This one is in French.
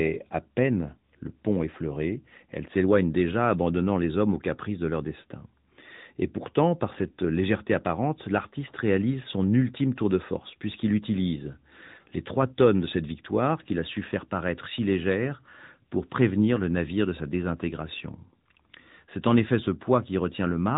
à peine le pont effleuré, elle s'éloigne déjà, abandonnant les hommes aux caprices de leur destin. Et pourtant, par cette légèreté apparente, l'artiste réalise son ultime tour de force, puisqu'il utilise les trois tonnes de cette victoire qu'il a su faire paraître si légère pour prévenir le navire de sa désintégration. C'est en effet ce poids qui retient le marbre,